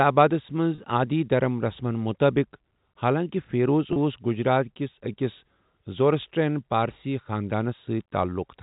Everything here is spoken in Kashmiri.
آبادس منٛز آدی دھرم رسمن مطٲبِق، حالانٛکہِ فیروز اوس گجرات کِس ٲکِس زورسٹرین پارسی خاندانس سۭتۍ تعلُق